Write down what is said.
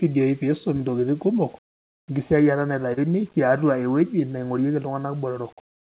ifiadioi pisum intokitin kumok engisiayiata naitayuni tiatua eweuji naigorieki iltungana botorok.